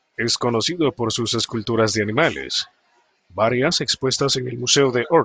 Es conocido por sus esculturas de animales, varias expuestas en el Museo de